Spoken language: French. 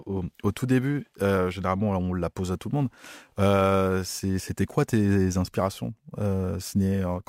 au, tout début. Euh, généralement, on la pose à tout le monde. Euh, c'était quoi tes inspirations euh, ciné euh, quand